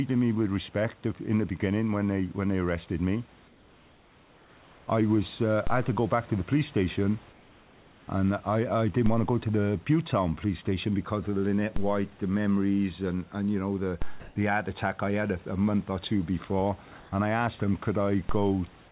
me with respect in the beginning when they when they arrested me. I was uh, I had to go back to the police station, and I, I didn't want to go to the Butetown police station because of the Lynette White, the memories, and, and you know the the ad attack I had a, a month or two before. And I asked them, could I go